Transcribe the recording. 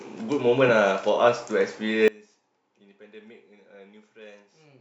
good moment ah for us to experience independent make uh uh new friends